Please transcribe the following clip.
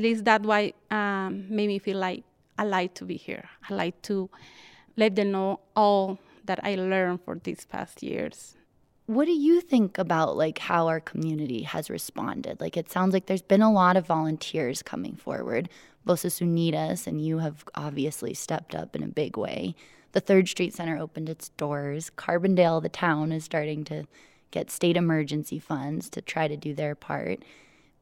least that why um, made me feel like I like to be here. I like to let them know all that I learned for these past years what do you think about like how our community has responded? Like it sounds like there's been a lot of volunteers coming forward. Voces who and you have obviously stepped up in a big way. The Third Street Center opened its doors. Carbondale, the town, is starting to get state emergency funds to try to do their part.